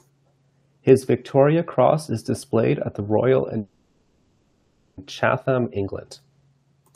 His Victoria Cross is displayed at the Royal Chatham, England.